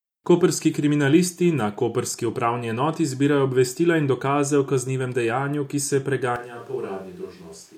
Koprski kriminalisti na koprski upravni enoti zbirajo obvestila in dokaze o kaznivem dejanju, ki se preganja po uradni dolžnosti.